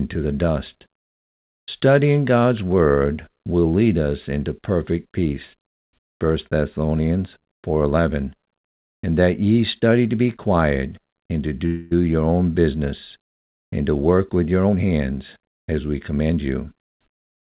to the dust. Studying God's Word will lead us into perfect peace. 1 Thessalonians 4:11, and that ye study to be quiet and to do your own business and to work with your own hands as we command you.